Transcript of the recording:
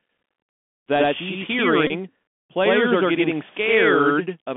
that she's hearing players are getting scared